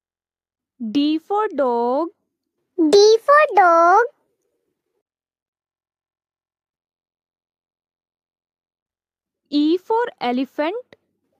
D for dog. D for dog. E for elephant.